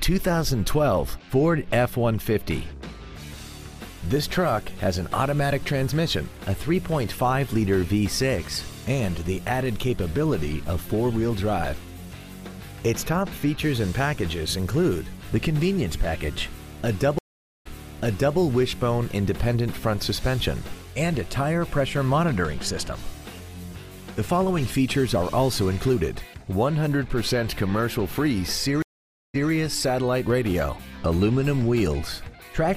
2012 Ford F-150. This truck has an automatic transmission, a 3.5-liter V6, and the added capability of four-wheel drive. Its top features and packages include the convenience package, a double wishbone independent front suspension, and a tire pressure monitoring system. The following features are also included 100% commercial free Sirius satellite radio, aluminum wheels, traction